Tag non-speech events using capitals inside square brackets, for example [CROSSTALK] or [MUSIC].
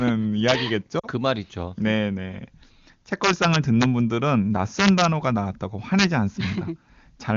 [LAUGHS] 이야기겠죠? 그 말이죠. 네네. 책걸상을 듣는 분들은 낯선 단어가 나왔다고 화내지 않습니다. [LAUGHS] 잘